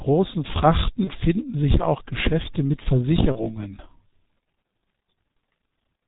großen Frachten finden sich auch Geschäfte mit Versicherungen.